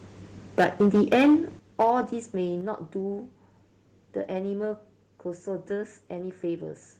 but in the end all this may not do the animal crusaders any favours